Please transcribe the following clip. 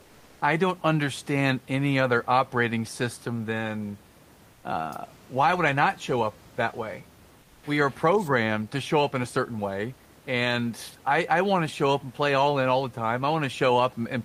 I don't understand any other operating system than uh, why would I not show up that way? We are programmed to show up in a certain way. And I, I want to show up and play all in all the time. I want to show up and, and,